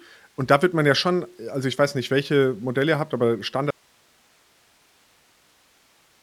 Und da wird man ja schon, äh, also ich weiß nicht, welche Modelle ihr habt, aber Standard